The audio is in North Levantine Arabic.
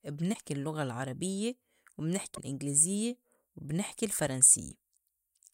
بنحكي اللّغة العربيّة ومنحكي الإنجليزية وبنحكي الفرنسيّة.